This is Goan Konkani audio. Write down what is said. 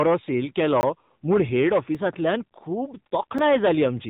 बरो सेल केलो म्हूण हेड ऑफिसांतल्यान खूब तोखणाय जाली आमची.